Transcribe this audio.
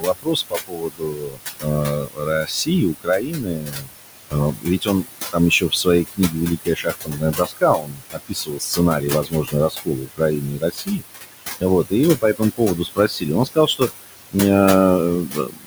вопрос по поводу э, России, Украины, Э, ведь он там еще в своей книге «Великая шахматная доска» он описывал сценарий возможного раскола Украины и России. Вот, и его по этому поводу спросили. Он сказал, что э,